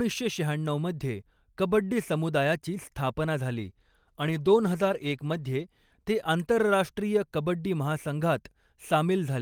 एकोणीसशे शहाण्णऊ मध्ये कबड्डी समुदायाची स्थापना झाली आणि दोन हजार एक मध्ये ते आंतरराष्ट्रीय कबड्डी महासंघात सामील झाले.